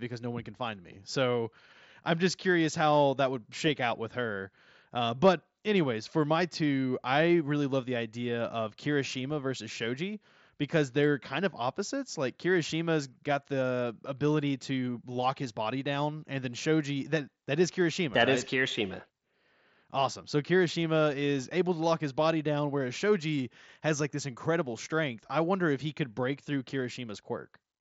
because no one can find me. So I'm just curious how that would shake out with her. Uh, but anyways, for my two, I really love the idea of Kirishima versus Shoji because they're kind of opposites. Like Kirishima's got the ability to lock his body down, and then Shoji that that is Kirishima. That right? is Kirishima. Awesome. So Kirishima is able to lock his body down, whereas Shoji has like this incredible strength. I wonder if he could break through Kirishima's quirk.